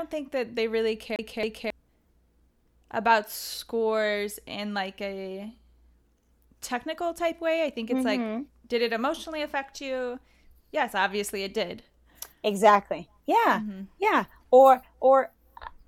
don't think that they really care about scores in like a technical type way i think it's mm-hmm. like did it emotionally affect you yes obviously it did exactly yeah mm-hmm. yeah or or